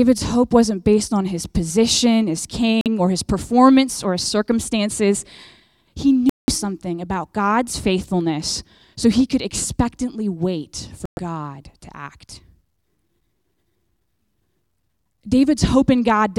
David's hope wasn't based on his position as king or his performance or his circumstances. He knew something about God's faithfulness, so he could expectantly wait for God to act. David's hope in God,